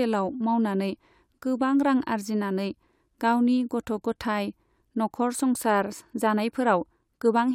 हटेलाव मावनानै गोबां रां आरजिनानै गावनि गथ' गथाय, न'खर संसार जानायफोराव गोबां